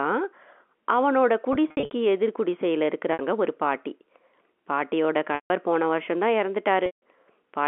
இருக்கான் அவனோட குடிசைக்கு எதிர் குடிசையில் இருக்கிறாங்க ஒரு பாட்டி பாட்டியோட கணவர் போன வருஷம்தான் இறந்துட்டாரு